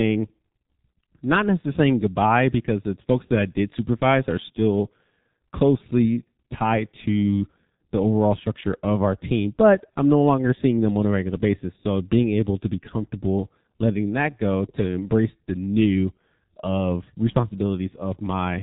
saying not necessarily saying goodbye because the folks that I did supervise are still closely tied to the overall structure of our team, but I'm no longer seeing them on a regular basis. So being able to be comfortable letting that go to embrace the new of responsibilities of my